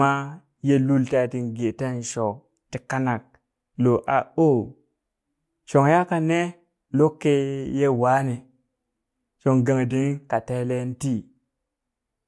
ye lul tee tin geeteen shoo ti kanak lo aa oo, shong yaa kanee luk ki ye wane, shong gangdi iŋ ka telen tii